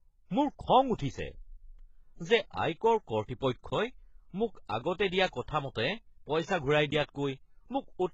মোৰ খং উঠিছে যে আয়কৰ কৰ্তৃপক্ষই মোক আগতে দিয়া কথা মতে পইচা ঘূৰাই দিয়াতকৈ মোক